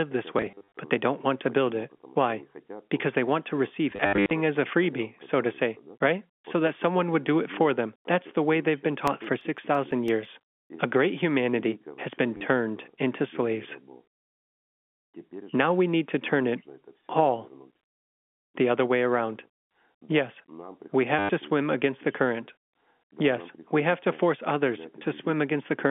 this way, but they don't want to build it. Why? Because they want to receive everything as a freebie, so to say, right? So that someone would do it for them. That's the way they've been taught for 6,000 years. A great humanity has been turned into slaves. Now we need to turn it all the other way around. Yes, we have to swim against the current. Yes, we have to force others to swim against the